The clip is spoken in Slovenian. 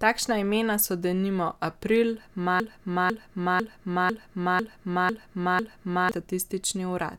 Takšna imena so denimo April, Maj, statistični urad.